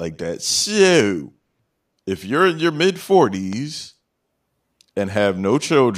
like that. So, if you're in your mid 40s and have no